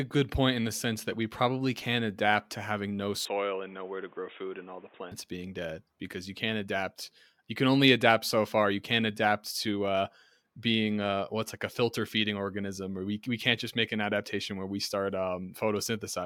a good point in the sense that we probably can adapt to having no soil and nowhere to grow food and all the plants being dead because you can't adapt. You can only adapt so far. You can't adapt to uh, being what's like a filter feeding organism, or we, we can't just make an adaptation where we start um, photosynthesizing.